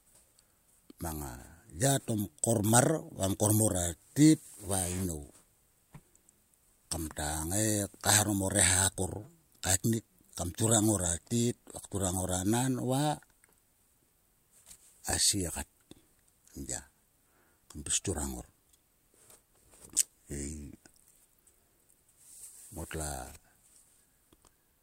mang a ya to mkor mar va mkor mor a tet va a inou. Kamta ngai kaeharom o reha akor kaeknik kturang ngor a tet va kturang a nan va a sie kat kam ya kam pis kturang ngor ei. Ngotla